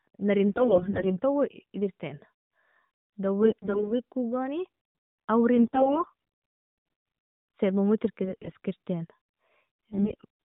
narintawa narintawa idirten dawikogoni awrintawa sermometerka, skirten